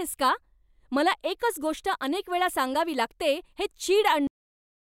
आहेस का? मला एकच गोष्ट अनेक वेळा सांगावी लागते हे चीड आणणारे